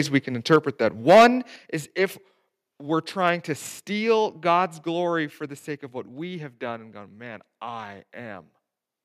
we can interpret that. One is if we're trying to steal God's glory for the sake of what we have done and gone, man, I am